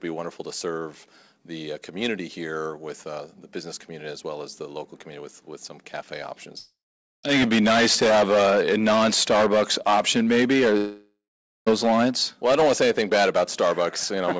be wonderful to serve the uh, community here with uh, the business community as well as the local community with, with some cafe options I think it'd be nice to have a, a non-Starbucks option maybe. Are, those lines? Well, I don't want to say anything bad about Starbucks. You know, I'm a